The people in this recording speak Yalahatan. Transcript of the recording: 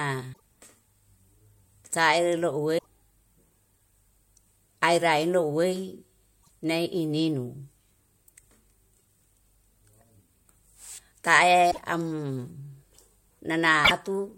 saero loowei aera enu ewei nai inini. Tae am nana hatu